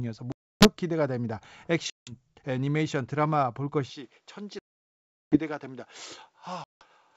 기대가 됩니다. 액션, 애니메이션, 드라마 볼 것이 천지라 기대가 됩니다. 아,